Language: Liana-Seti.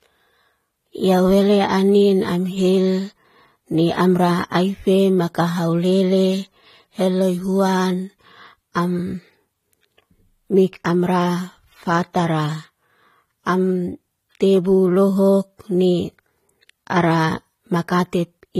Ya wele anin am hil, niam ra aife maka haulele. Heloy huan am mik amra fatara. Am teibu lohok ni, ara makate